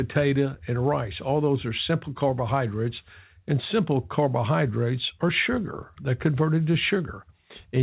potato, and rice. All those are simple carbohydrates, and simple carbohydrates are sugar. that converted to sugar, and